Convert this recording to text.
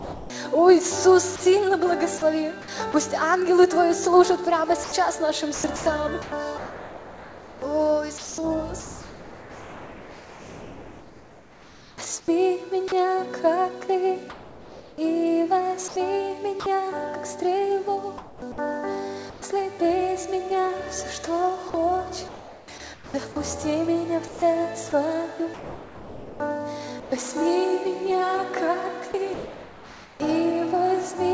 О, Иисус, сильно благослови. Пусть ангелы Твои служат прямо сейчас нашим сердцам. О, Иисус. Возьми меня, как ты, и возьми меня, как стрелу. Слепи из меня все, что хочешь, запусти меня в цель свою. Возьми меня, как ты, и возьми